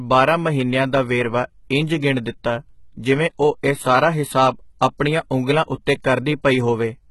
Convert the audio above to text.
ਬਾਰਾਂ ਮਹੀਨਿਆਂ ਦਾ ਵੇਰਵਾ ਇੰਜ ਗਿਣ ਦਿਤਾ, ਜਿਵੇਂ ਉਹ ਇਹ ਸਾਰਾ ਹਿਸਾਬ ਆਪਣੀਆਂ ਉਂਗਲਾਂ ਉਤੇ ਕਰਦੀ ਪਈ ਹੋਵੇ.